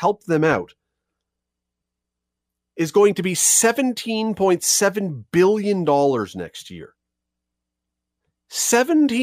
help them out is going to be $17.7 billion next year.